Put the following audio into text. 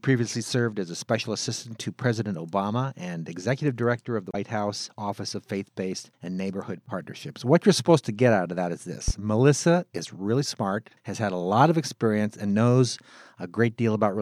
previously served as a special assistant to President Obama and executive director of the White House Office of Faith Based and Neighborhood Partnerships. What you're supposed to get out of that is this Melissa is really smart, has had a lot of experience, and knows a great deal about